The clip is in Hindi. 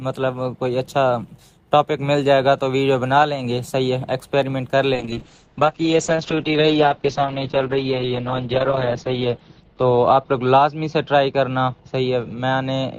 मतलब कोई अच्छा टॉपिक मिल जाएगा तो वीडियो बना लेंगे सही है एक्सपेरिमेंट कर लेंगे बाकी ये सेंसिटिविटी रही आपके सामने चल रही है ये नॉन जेरो है सही है तो आप लोग लाजमी से ट्राई करना सही है मैंने